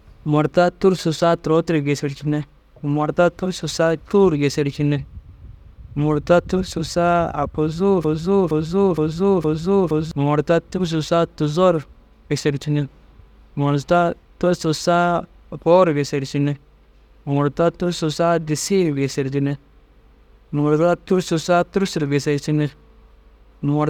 Murta tûrusu saa turon dir gêsercinne, murta tûrusu saa cûu ru gêsercinne, murta tûrusu saaa aguzuu ru murta tûrusu saa tuzoo ru gêsercinne, murta tûrusu saa fôu ru gêsercinne, murta tûrusu saa disii ru gêsercinne, murta tûrusu saa tûrusu ru gêsercinne, murta